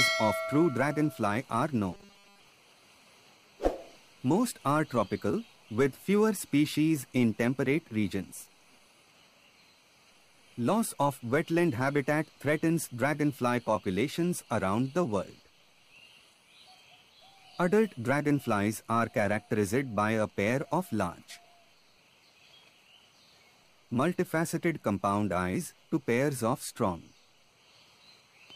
of true dragonfly are known. Most are tropical, with fewer species in temperate regions. Loss of wetland habitat threatens dragonfly populations around the world. Adult dragonflies are characterized by a pair of large, multifaceted compound eyes two pairs of strong,